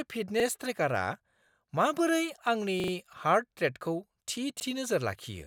fitness ट्रेकारआ माबोरै आंनि हार्ट रेटखौ थि-थि नोजोर लाखियो,